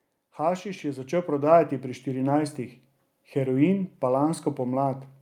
Hašiš je začel prodajati pri štirinajstih, heroin pa lansko pomlad.